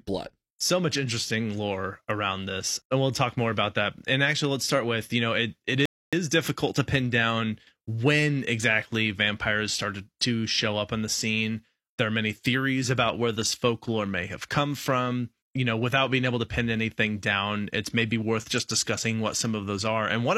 blood so much interesting lore around this and we'll talk more about that and actually let's start with you know it, it is difficult to pin down when exactly vampires started to show up on the scene there are many theories about where this folklore may have come from you know without being able to pin anything down it's maybe worth just discussing what some of those are and one